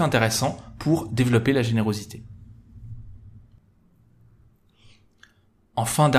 intéressant pour développer la générosité. Enfin,